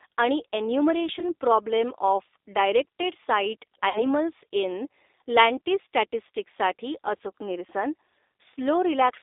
आणि enumeration problem of directed site animals in lattice स्टॅटिस्टिक्ससाठी अचूक निरसन, स्लो